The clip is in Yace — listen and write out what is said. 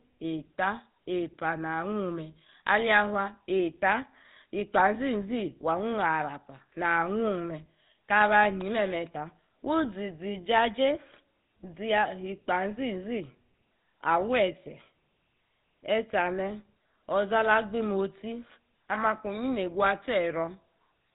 eita eipa ha gung me alia fua eita ikpanzi zi wa gung arapa naa gung me kaa ba yii meme ta wuu zi zinjajei zia inkpanzizi awe etse. Etse ame awu izala gbimostsi inyi nieigu atsi ero.